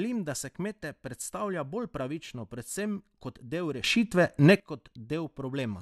Želim, da se kmete predstavlja bolj pravično, predvsem kot del rešitve, ne kot del problema.